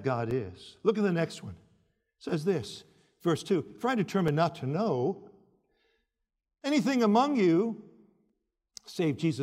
God is. Look at the next one. It says this, verse 2 For I determined not to know anything among you save Jesus